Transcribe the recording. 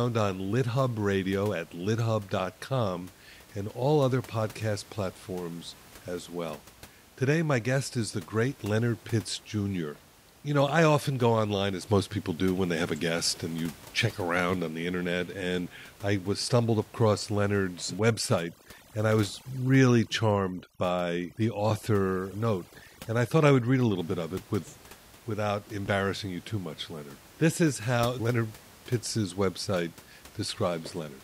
on LitHub Radio at lithub.com and all other podcast platforms as well. Today, my guest is the great Leonard Pitts Jr. You know, I often go online, as most people do when they have a guest, and you check around on the internet. And I was stumbled across Leonard's website, and I was really charmed by the author note. And I thought I would read a little bit of it with, without embarrassing you too much, Leonard. This is how Leonard Pitts's website describes Leonard.